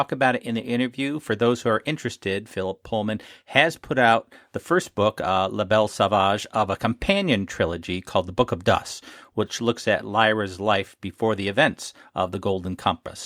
about it in the interview, for those who are interested, Philip Pullman has put out the first book, uh, La Belle Sauvage, of a companion trilogy called The Book of Dust, which looks at Lyra's life before the events of The Golden Compass,